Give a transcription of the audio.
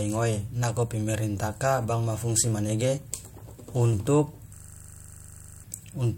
kai ngoe nako pemerintaka bank ma fungsi manege untuk